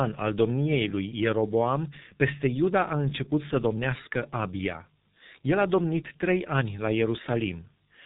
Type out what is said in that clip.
an al domniei lui Ieroboam, peste Iuda a început să domnească Abia. El a domnit trei ani la Ierusalim.